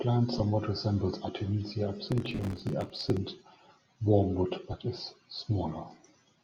plant somewhat resembles "Artemisia absinthium", the absinthe wormwood, but is smaller.